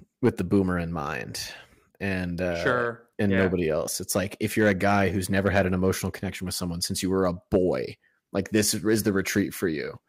with the boomer in mind and uh, sure and yeah. nobody else it's like if you're a guy who's never had an emotional connection with someone since you were a boy like this is the retreat for you